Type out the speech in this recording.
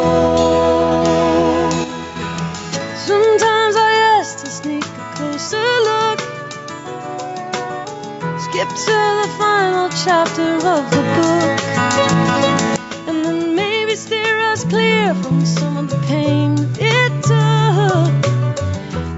skip to the final chapter of the book and then maybe steer us clear from some of the pain it took